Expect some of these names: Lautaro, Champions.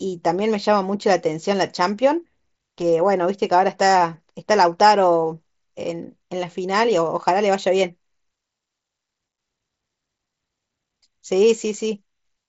y también me llama mucho la atención la Champions, que bueno, viste que ahora está, está Lautaro en, en la final y o- ojalá le vaya bien. Sí, sí, sí.